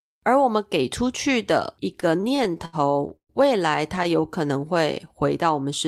而我们给出去的一个念头，未来它有可能会回到我们身